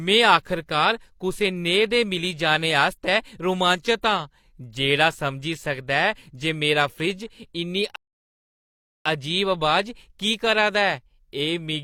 में आखरकार कुसै नेहे दे मिली जाने आस्तै रोमांचत आं जेह्‌ड़ा समझी सकदा ऐ जे मेरा फ्रिज्ज इन्नी अजीब अबाज की करा दा ऐ, एह्